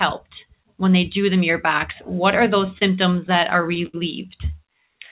helped when they do the mirror box? What are those symptoms that are relieved?